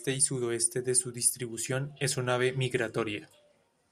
y sudoeste de su distribución es un ave migratoria.